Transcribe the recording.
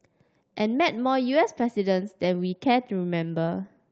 and met more U S presidents than we care to remember